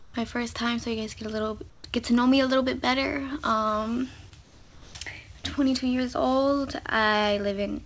my first time so you guys get a little get to know me a little bit better. Um, 22 years old. I live in